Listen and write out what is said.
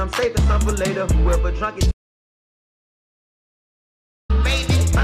safe and some for later? Whoever drunk it, problem, baby? My